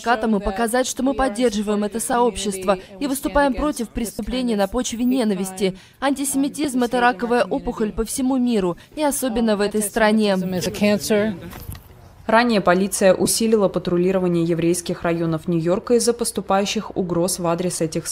плакатом и показать, что мы поддерживаем это сообщество и выступаем против преступлений на почве ненависти. Антисемитизм — um, это раковая опухоль по всему миру, и особенно в um, этой стране. Ранее полиция усилила патрулирование еврейских районов Нью-Йорка из-за поступающих угроз в адрес этих